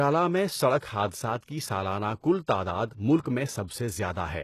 کیرالہ میں سڑک حادثات کی سالانہ کل تعداد ملک میں سب سے زیادہ ہے۔